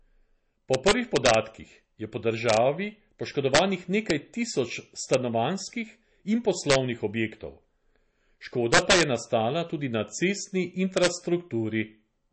Po prvih podatkih je po državi poškodovanih nekaj tisoč stanovanjskih in poslovnih objektov, škoda pa je nastala tudi na cestni infrastrukturi.